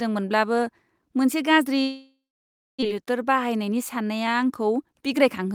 होदोंमोनब्लाबो, मोनसे गाज्रि सिम्युलेटर बाहायनायनि साननाया आंखौ बिग्रायखांहोदोंमोन!